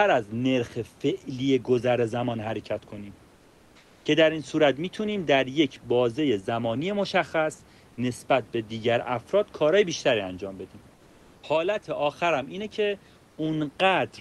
از نرخ فعلی گذر زمان حرکت کنیم که در این صورت میتونیم در یک بازه زمانی مشخص نسبت به دیگر افراد کارهای بیشتری انجام بدیم حالت آخرم اینه که اونقدر